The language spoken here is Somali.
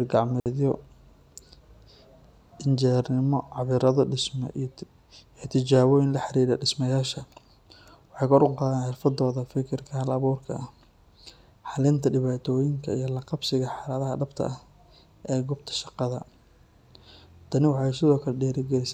sawir-gacmeedyo injineernimo, cabbiraado dhisme iyo tijaabooyin la xiriira dhismayaasha, waxay kor u qaadaan xirfadooda fekerka hal abuurka ah, xalinta dhibaatooyinka iyo la qabsiga xaaladaha dhabta ah ee goobta shaqada. Tani waxay sidoo kale dhiirrigelisaa